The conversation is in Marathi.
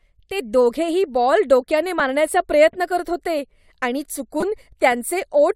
ते दोघेही बॉल डोक्याने मारण्याचा प्रयत्न करत होते आणि चुकून त्यांचे ओठ